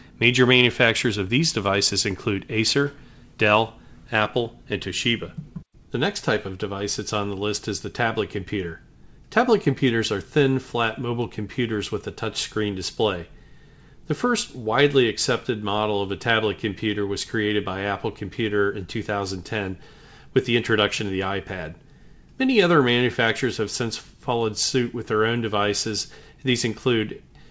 Major manufacturers of these devices include Acer, Dell, Apple, and Toshiba. The next type of device that's on the list is the tablet computer. Tablet computers are thin, flat mobile computers with a touchscreen display. The first widely accepted model of a tablet computer was created by Apple Computer in 2010 with the introduction of the iPad. Many other manufacturers have since followed suit with their own devices. These include